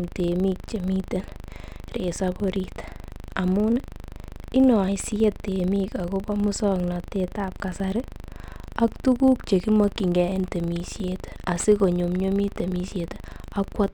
temiik chemi ten resob oriit amuun inoisiye temiik agobo muswoknotet ab kasari , ak tuguk chegimokyingee en temishet asigonyumyumit temisheet ak kwo